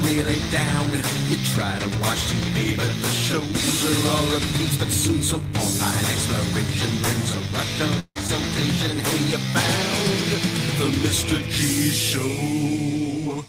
really down. You try to watch TV, but the shows are all repeats. But soon some online exploration brings a rush of exultation. Hey, you found the Mr. G Show.